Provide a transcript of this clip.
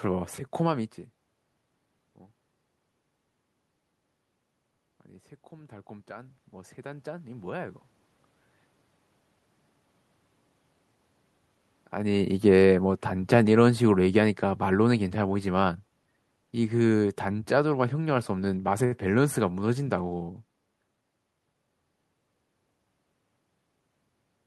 봐봐 새콤함이 있지. 어? 아니 새콤 달콤 짠? 뭐 세단 짠? 이 뭐야 이거? 아니 이게 뭐 단짠 이런 식으로 얘기하니까 말로는 괜찮아 보이지만 이 그 단짜조로가 형용할 수 없는 맛의 밸런스가 무너진다고.